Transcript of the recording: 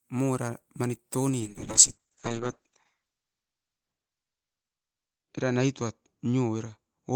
mo nasit kerinen.